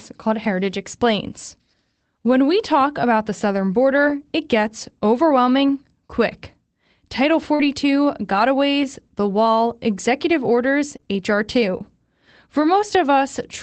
called Heritage Explains. When we talk about the southern border, it gets overwhelming quick. Title 42, Gotaways, The Wall, Executive Orders, HR 2. For most of us,